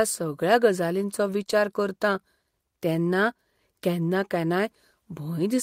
सगळ्या गजालींचो विचार करतां तेन्ना केन्ना केन्नाय भंय